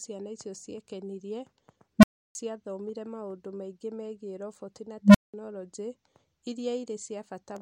ciana icio ciekenirie, cia thomire maũndũ maingĩ megiĩ roboti na tekinoronjĩ, iria irĩ cia bata